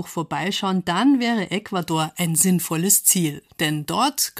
vorbeischauen, dann wäre Ecuador ein sinnvolles Ziel. Denn dort